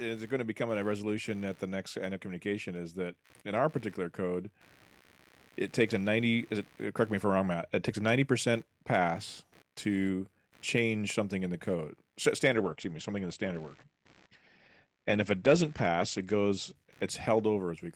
is it going to become a resolution at the next annual communication is that in our particular code, it takes a 90. It, uh, correct me if I'm wrong, Matt. It takes a 90 percent pass to change something in the code, standard work. Excuse me, something in the standard work. And if it doesn't pass, it goes. It's held over, as we